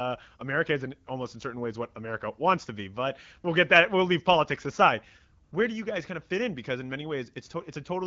uh, America is, and almost in certain ways, what America wants to be. But we'll get that. We'll leave politics aside. Where do you guys kind of fit in? Because in many ways, it's to- it's a totally